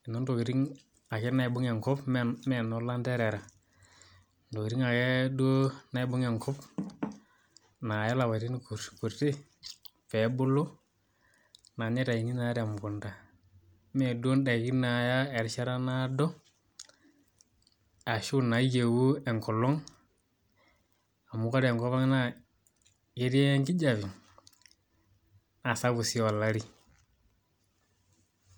enoo tokitin ake naibung ekop mme noolaterera. Tokitin ake duo naibung enkop naaya lapaitin kuti pee ebulu naa nitaini si te mukunta mme duo daikin naaya erishata naado, ashu naayieu enkolong amu ore ekop ang naa ketii ekijape aa sapuk si olari.